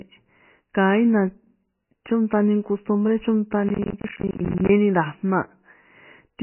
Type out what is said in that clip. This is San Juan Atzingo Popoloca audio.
kaín na chónṭani jnko costumbre chónṭani kixin inie nda̱jna, ti